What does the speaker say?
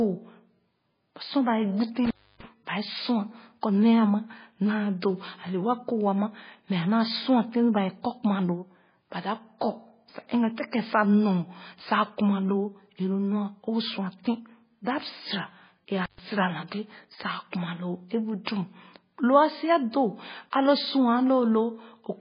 koh sor ba ee gbi tèn ba ee sua kɔ nee a ma naa doo a le wa kooh ama mɛ a naa sua tèn nu ba yɛ kɔ kuma ba dap kɔ sa ɛghe tèn kèn sa nor sa a kuma loo ee lo nu o sua tèn dap sura ee āā sira doo a loo sua a lo loo o